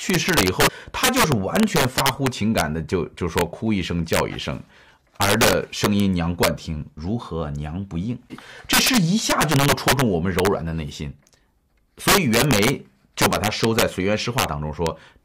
去世了以后，他就是完全发乎情感的，就就说哭一声叫一声，儿的声音娘惯听，如何娘不应？这诗一下就能够戳中我们柔软的内心，所以袁枚就把它收在《随园诗话》当中，说